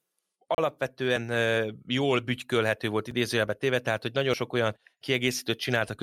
alapvetően jól bütykölhető volt idézőjelbe téve, tehát hogy nagyon sok olyan kiegészítőt csinált a